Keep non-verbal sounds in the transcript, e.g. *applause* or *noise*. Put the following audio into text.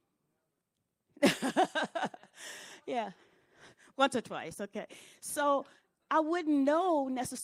*laughs* yeah, once or twice, okay. So I wouldn't know